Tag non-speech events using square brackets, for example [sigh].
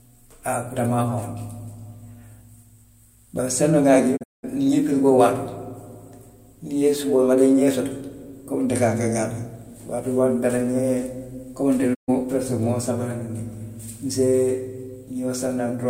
a kutamaa faŋo ti. Bari saayiŋ noŋ nŋa je, ňiŋ firigoo waatoo. niŋ i ye suboo, walla i ňee soto. i ka wo le muta ka a ke ňaa to waatoo [unintelligible] komi ntelu peresiko moo saba le ti, nse ňeo saŋ naŋ